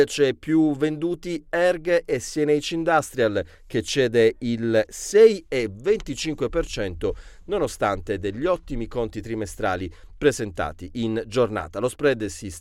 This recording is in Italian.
invece più venduti Erg e CNH Industrial che cede il 6,25% nonostante degli ottimi conti trimestrali presentati in giornata. Lo spread si